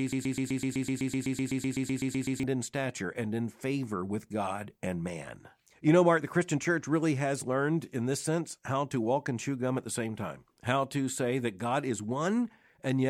in stature and in favor with God and man. You know, Mark, the Christian church really has learned in this sense how to walk and chew gum at the same time, how to say that God is one, and